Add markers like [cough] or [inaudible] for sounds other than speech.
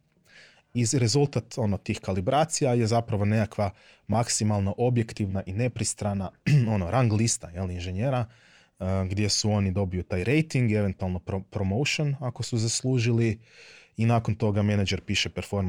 i rezultat ono tih kalibracija je zapravo nekakva maksimalno objektivna i nepristrana [clears throat] ono rang lista jel, inženjera e, gdje su oni dobiju taj rating, eventualno pro- promotion ako su zaslužili i nakon toga menadžer piše performance